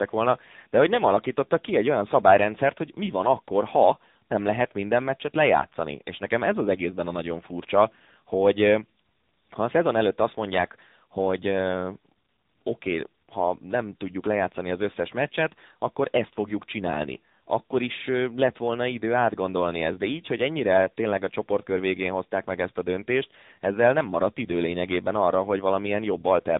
volna, de hogy nem alakította ki egy olyan szabályrendszert, hogy mi van akkor, ha nem lehet minden meccset lejátszani. És nekem ez az egészben a nagyon furcsa, hogy ha a szezon előtt azt mondják, hogy oké, okay, ha nem tudjuk lejátszani az összes meccset, akkor ezt fogjuk csinálni akkor is lett volna idő átgondolni ezt. De így, hogy ennyire tényleg a csoportkör végén hozták meg ezt a döntést, ezzel nem maradt idő lényegében arra, hogy valamilyen jobb